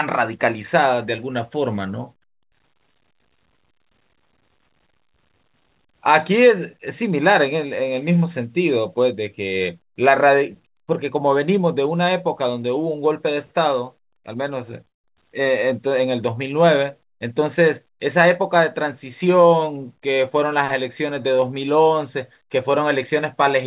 radicalizadas de alguna forma, ¿no? Aquí es similar en el, en el mismo sentido, pues, de que la radi- porque como venimos de una época donde hubo un golpe de Estado, al menos eh, ento- en el 2009, entonces esa época de transición que fueron las elecciones de 2011, que fueron elecciones para